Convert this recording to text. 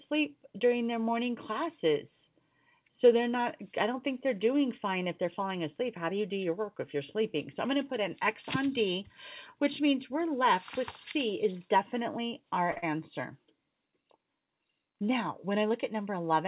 asleep during their morning classes. So they're not, I don't think they're doing fine if they're falling asleep. How do you do your work if you're sleeping? So I'm going to put an X on D, which means we're left with C is definitely our answer. Now, when I look at number 11,